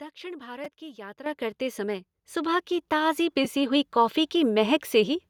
दक्षिण भारत की यात्रा करते समय सुबह की ताज़ी पिसी हुई कॉफी की महक से ही